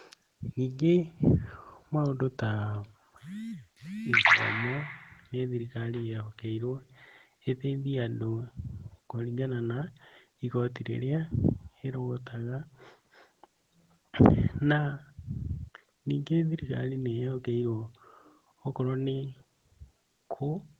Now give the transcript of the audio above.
Ningĩ maũndũ ta gĩthomo nĩ thirikari ĩhokeirwo, ĩteithie andũ kũringana na igoti rĩrĩa ĩrogotaga, na ningĩ thirikari nĩ ĩhokeirwo okorwo nĩ